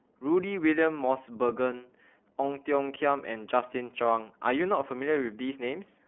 Rudy William Mosbergen Ong Tiong Khiam and Justin Zhuang are you not familiar with these names